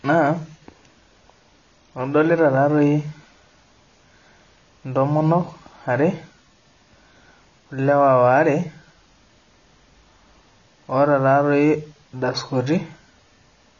naa, adolita tatoi intomonok are olewa waare, oota tatoi idaskoti,